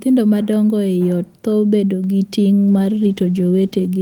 Nyithindo madongo ei ot thoro bedo gi ting' mar rito jowetege